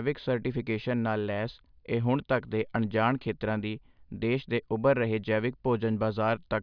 certification ਨਾਲ ਲੈਸ ਇਹ ਹੁਣ ਤੱਕ ਦੇ ਅਣਜਾਣ ਖੇਤਰਾਂ ਦੀ ਦੇਸ਼ ਦੇ ਉਭਰ ਰਹੇ ਜੈਵਿਕ ਭੋਜਨ ਬਾਜ਼ਾਰ ਤੱਕ